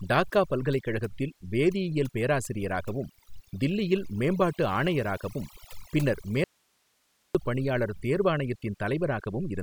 டாக்கா பல்கலைக்கழகத்தில் வேதியியல் பேராசிரியராகவும், தில்லியில் மேம்பாட்டு ஆணையராகவும், பின்னர் மேற்கு அரசுப் பணியாளர் தேர்வாணையத்தின் தலைவராகவும்